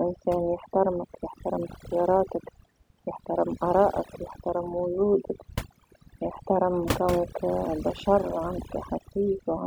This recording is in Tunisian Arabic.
انسان يحترمك يحترم إختياراتك يحترم ارائك يحترم وجودك يحترم كونك بشر عندك أحاسيس